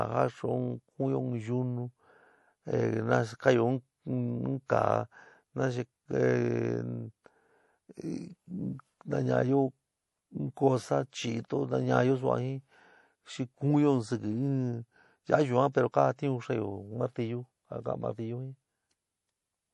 ja'axio in, ku'unyo in yunú, ehh naska'ayo in kaá naxi tañaáyaño, in cosa chido tañañó su'a jin xi kunyó sikɨ in yáa yuan pero ka jatiún xaányo martillú, un taka martillú un.